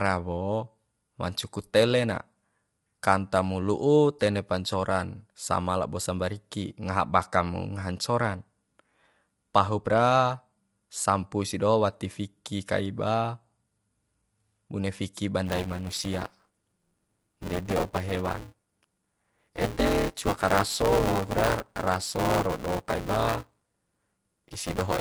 karawo wancu ku tele na kanta mu lu'u ntene pa ncora na sama labo sambariki ngaha baka mu ngaha ncoran pahupra sampu sia doho wati fiki kaiba bune fiki ba ndai ba manusia ndede waupa hewan ede cua karaso loaku ra raso ro do'o kaiba isi doho